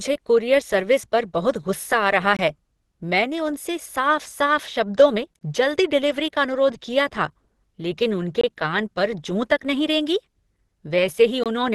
Courier service पर बहुत गुस्सा आ रहा है। मैंने उनसे साफ साफ शब्दों में जल्दी डिलीवरी का अनुरोध किया था लेकिन उनके कान पर जूँ तक नहीं रेंगी। वैसे ही उन्होंने